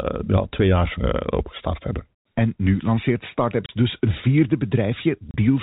eh, ja, twee jaar eh, opgestart hebben. En nu lanceert Startups dus een vierde bedrijfje,